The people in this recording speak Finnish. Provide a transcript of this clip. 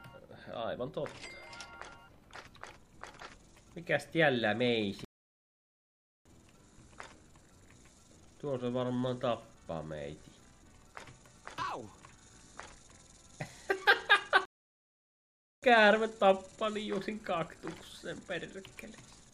Aivan totta. Mikäs tällä Tuo Tuossa varmaan tappaa meiti. Au! käärme tappaa, niin juoksin kaktuksen perkele.